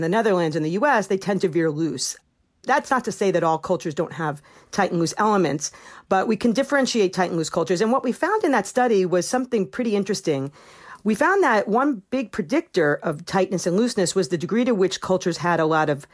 the Netherlands and the US, they tend to veer loose. That's not to say that all cultures don't have tight and loose elements, but we can differentiate tight and loose cultures. And what we found in that study was something pretty interesting. We found that one big predictor of tightness and looseness was the degree to which cultures had a lot of